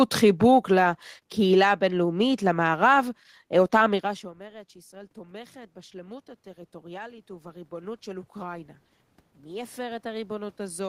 חיבוק לקהילה הבינלאומית, למערב, אה, אותה אמירה שאומרת שישראל תומכת בשלמות הטריטוריאלית ובריבונות של אוקראינה. מי הפר את הריבונות הזו?